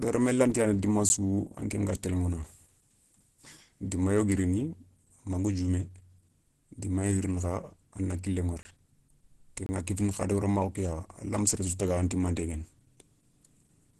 hadama remme lanta gnaana dimassou anké nga toloηono, dima yogoy riini manga dioumé, dima yogoy riini kha a na killén wori. kengha a kéfini hadama rémakhou kéya allahma séré sou taga an timanté guéni,